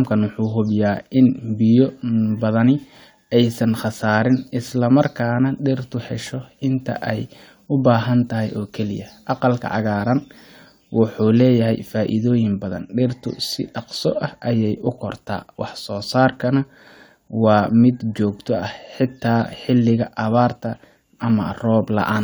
wuxuu hubiyaa in biyo badani aysan khasaarin, isla markaana dhirtu hesho inta ay u baahantahay oo keliya. Aqalka cagaaran wuxuu leeyahay faa’iidooyin badan: dhirtu si dhaqso ah ayey u kortaa, wax soosaarkuna waa mid joogto ah, xitaa xilliga abaarta ama roob